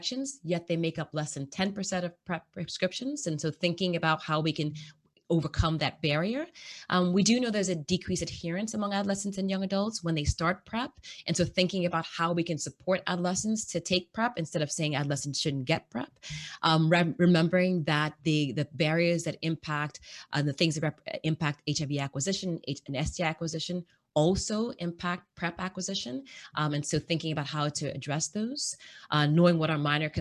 infections, yet they make up less than 10% of PrEP prescriptions. And so, thinking about how we can overcome that barrier. Um, we do know there's a decreased adherence among adolescents and young adults when they start PrEP. And so thinking about how we can support adolescents to take PrEP instead of saying adolescents shouldn't get PrEP, um, remembering that the, the barriers that impact uh, the things that impact HIV acquisition H- and STI acquisition also impact prep acquisition. Um, and so thinking about how to address those, uh, knowing what our minor